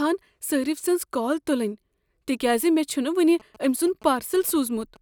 صٲرِف سٕنٛز کال تلٕنۍ تکیاز مےٚ چھنہٕ وٕنہِ أمۍ سنٛد پارسل سوٗزمت۔